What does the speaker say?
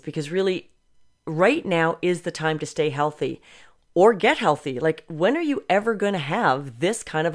because really, right now is the time to stay healthy or get healthy. Like, when are you ever going to have this kind of